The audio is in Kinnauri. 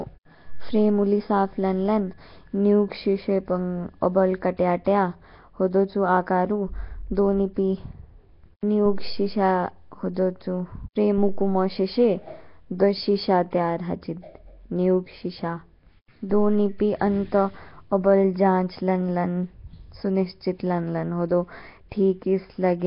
फरेमु ली साफ लान लान न्यूक शे शे पंग अबल कट्याट्या होदोचु आकारू। दो नीपी न्यूक शीशा होदोचु फरेमु कुमो शे शे दो शीशा तयार हाचीद न्यूक शीशा। दो नीपी अंतो अबल जांच लान लान सुनिश्चत लान लान होदो ठीकइस लागेच